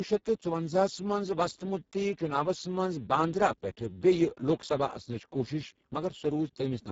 شیتھ تٕہ ژُۄنزاہس منز وصت مدتی چناوس منز باندرا پیٹھہٕ بییہ كوك سبھا اژنٕچہِ كوٗشِش ، مگر سہ روٗد تر٘یمِس